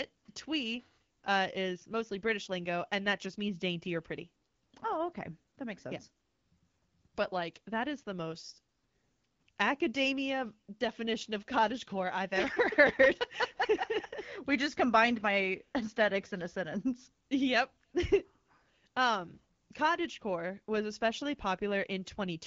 it. Twee uh, is mostly British lingo, and that just means dainty or pretty. Oh, okay. That makes sense. Yeah. But, like, that is the most academia definition of cottagecore I've ever heard we just combined my aesthetics in a sentence. Yep. um, cottagecore was especially popular in 2020